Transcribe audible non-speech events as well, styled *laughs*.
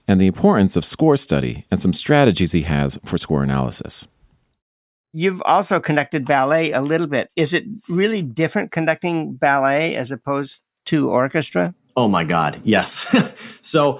and the importance of score study and some strategies he has for score analysis. You've also conducted ballet a little bit. Is it really different conducting ballet as opposed to orchestra? Oh my God, yes. *laughs* so